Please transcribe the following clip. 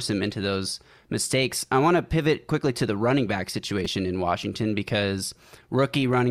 him into those mistakes. I want to pivot quickly to the running back situation in Washington because rookie running